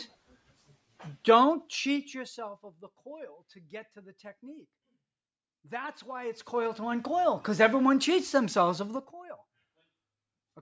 Don't cheat yourself of the coil to get to the technique. That's why it's coil to uncoil, because everyone cheats themselves of the coil.